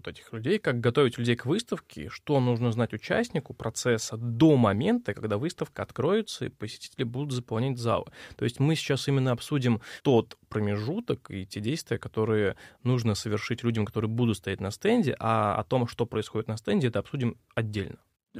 этих людей, как готовить людей к выставке, что нужно знать участнику процесса до момента, когда выставка откроется и посетители будут заполнять залы. То есть мы сейчас именно обсудим тот промежуток и те действия, которые нужно совершить людям, которые будут стоять на стенде, а о том, что происходит на стенде, это обсудим отдельно.